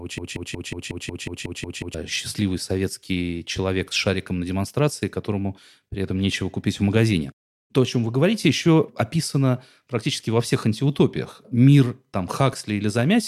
а, счастливый советский человек с шариком на демонстрации, которому при этом нечего купить в магазине. То, о чем вы говорите, еще описано практически во всех антиутопиях. Мир там Хаксли или Замятина